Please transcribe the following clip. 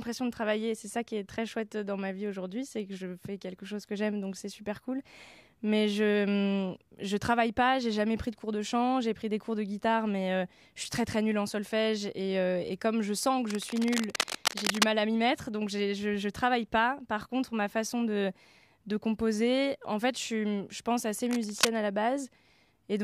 l'impression de travailler. C'est ça qui est très chouette dans ma vie aujourd'hui, c'est que je fais quelque chose que j'aime, donc c'est super cool mais je je travaille pas, j'ai jamais pris de cours de chant, j'ai pris des cours de guitare, mais euh, je suis très très nulle en solfège euh, et, comme je sens que je suis nulle, j'ai du mal à m'y mettre, donc je, je travaille pas. Par contre, ma façon de, de composer, en fait, je je pense, assez musicienne à la base. Et